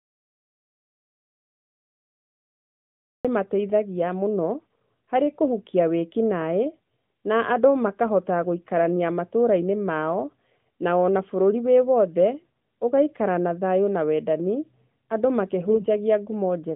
nĩ mateithagia mũno harĩ kũhukia wĩkinaĩ na andũ makahota gũikarania matũra-inĩ mao, na ona bũrũri wĩ wothe ũgaikara na thayũ na wendani, andũ makĩhunjagia ngumo njega